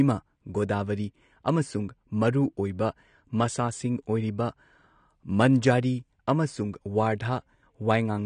ꯒꯣꯗꯥꯕꯔꯤ, ꯑꯃꯁꯨꯡ ꯃꯔꯨꯑꯣꯏꯕ ꯃꯁꯥꯁꯤꯡ ꯑꯣꯏꯔꯤꯕ ꯃꯟꯖꯥꯔꯤ, ꯑꯃꯁꯨꯡ ꯋꯥꯔꯙꯥ ꯋꯥꯏꯉꯥꯡꯒꯥ,